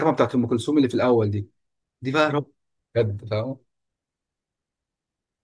بتاعت ام كلثوم اللي في الاول دي دي بقى رب بجد فاهم